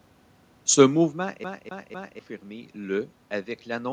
Ce mouvement est confirmé le avec l'annonce